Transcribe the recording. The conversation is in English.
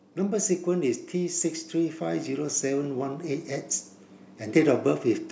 number sequence is T six three five zero seven one eight X and date of birth is